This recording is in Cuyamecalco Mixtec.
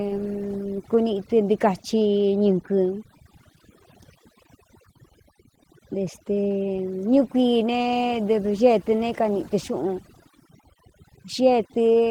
ntɨɨkachi ñu kɨnɨ ñú kui neɨgeetɨ ne kaniꞌtɨ xuꞌun x eetɨ